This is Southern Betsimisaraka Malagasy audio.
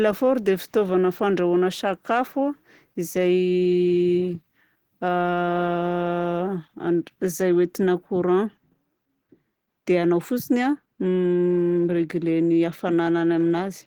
lafaoro dia fitaovana fandrahoana sakafo izay a izay ho entina courant dia anao fotsiny a m- mi-reglé hafananany aminazy.